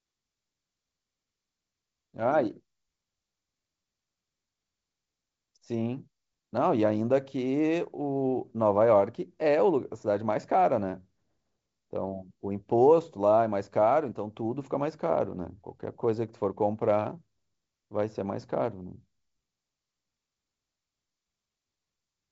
Ah, e- sim. Não, e ainda que o Nova York é o lu- a cidade mais cara, né? Então, o imposto lá é mais caro, então tudo fica mais caro, né? Qualquer coisa que tu for comprar vai ser mais caro, né?